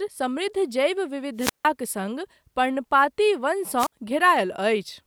समृद्ध जैव विविधताक सङ्ग पर्णपाती वनसँ घेरायल अछि।